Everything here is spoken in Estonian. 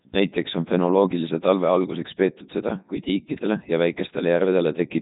Näiteks on fenoloogilise talve alguseks peetud seda, kui tiikidele ja väikestele järvedele tekib